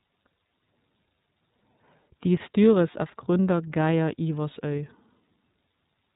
De styres av gründer Geir Ivarsøy.